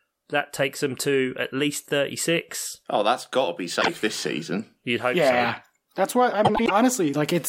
That takes them to at least 36. Oh, that's got to be safe this season. You'd hope yeah. so. That's why, I mean, honestly, like